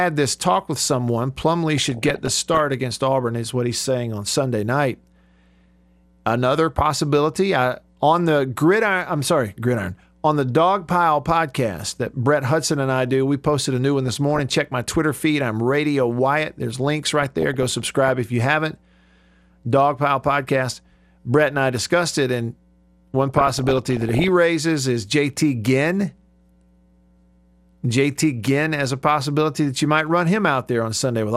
this talk with someone. Plumlee should get the start against Auburn, is what he's saying on Sunday night. Another possibility I, uh, on the gridiron, I'm sorry, gridiron, on the Dog Pile podcast that Brett Hudson and I do. We posted a new one this morning. Check my Twitter feed. I'm Radio Wyatt. There's links right there. Go subscribe if you haven't. Dog Pile podcast. Brett and I discussed it, and one possibility that he raises is JT Ginn. JT Ginn as a possibility that you might run him out there on Sunday with